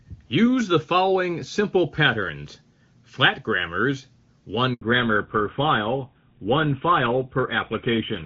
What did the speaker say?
Use the following simple patterns: flat grammars, one grammar per file, one file per application.